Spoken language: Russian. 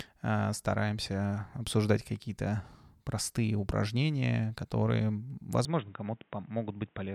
Э, стараемся обсуждать какие-то простые упражнения, которые, возможно, кому-то могут быть полезны.